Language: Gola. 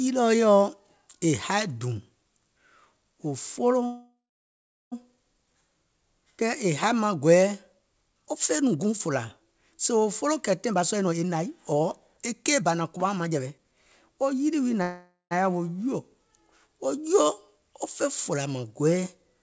yilìɔ̀ è haì dùùm wò folo, kɛɛ è haì maŋ gɔɛɛ wò fè yɛi guùŋ fòlȧ, sèè wò folo kɛ̀ taìŋ bȧ sɔɔ̀ e nɔ̀ŋ nȧi ɔ̀ɔ̀ e keì bà nȧŋ kùwàuŋ maŋjɛ̀wɛ, wo yilì wii nȧŋ yaà wo juò. Wo juò wo fè fòlȧ mȧŋ gɔɛɛ,